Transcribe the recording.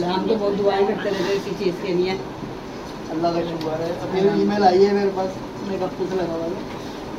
हम तो बहुत दुआएं करते रहते इसी चीज़ के लिए अल्लाह का शुक्र है अभी ईमेल आई है मेरे पास मैं कब कुछ लगा